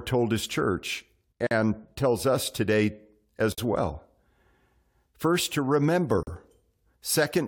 told his church and tells us today as well. First, to remember. Second,